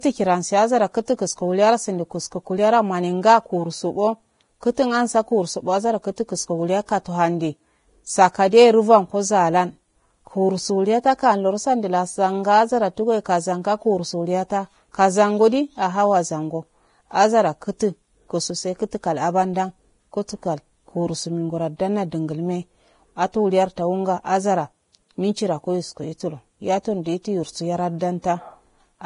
kutun shiya zara kutuskusko kuliyaram maminga kursubokutun ansakurso wazara kuto kusko wahi kaska handi sakada ruban go zahan kursuhi yatan lorusande lasanguzaran tugoi bazanga karsoliyata kazangodi aha wazango azara kutu kusese kutu kal abo xidan kutukal kursuli miladannan dangulme atuwuliyarta wanga azara minchitako yisko ye tole yatonde yeto yistu yataran tanda